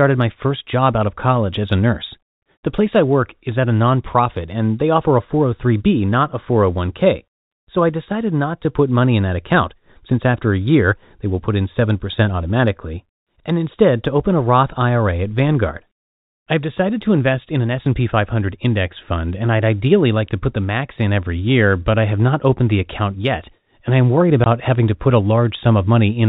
started my first job out of college as a nurse. The place I work is at a nonprofit and they offer a 403b, not a 401k. So I decided not to put money in that account, since after a year they will put in 7% automatically, and instead to open a Roth IRA at Vanguard. I've decided to invest in an S&P 500 index fund and I'd ideally like to put the max in every year, but I have not opened the account yet and I am worried about having to put a large sum of money in